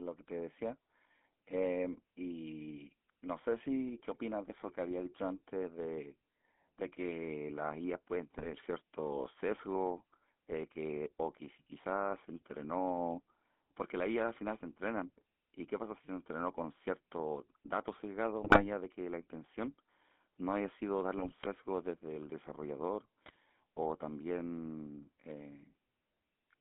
lo que te decía. Em, y no sé si, ¿qué opinas de eso que había dicho antes de, de que las IAs pueden tener cierto sesgo, eh, que, o que si quizás se entrenó, porque la IA al final se entrenan. ¿Y qué pasa si se entrenó con cierto dato sesgado, más allá de que la intención no haya sido darle un sesgo desde el desarrollador o también, eh,